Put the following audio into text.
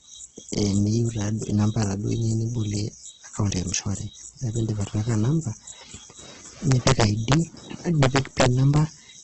eniyieu taduo, namba taduo niyu taata nibolie akaunt eemshwari. Ore piindip atipika namba nipik id nipik pin namba